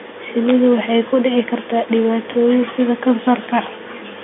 Shinnidu waxay ku dhici kartaa dhibaatooyin sida kansarka.